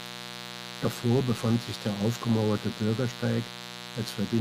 Davor befand sich der aufgemauerte Bürgersteig als Verbindung